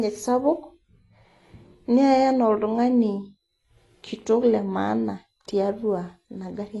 sapuk. neeye anaa oltungani kitoki lemaana tiatua inagari